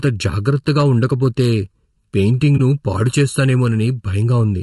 జాగ్రత్తగా ఉండకపోతే పెయింటింగ్ను పాడు చేస్తానేమోనని భయంగా ఉంది.